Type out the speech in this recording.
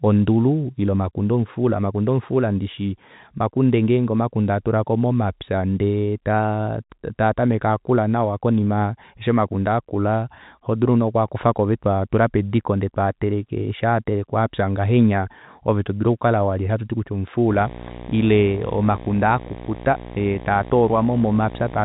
ondulu ile omakunde omufuula omakunde omufuula ndishi omakunde ngenge atameke atulako momapya ndee tatameke akula nawa konima eshi omakunde akula odulu nee okwakufako ove twaateleke eshi apya ngahenya osho hatuti omufuula ile omakunde akukuta taatolwamo momapya